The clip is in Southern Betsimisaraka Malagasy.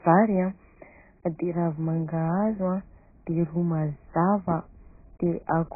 Vary an, dia ravimangahazo an, dia ro mazava a, dia akondro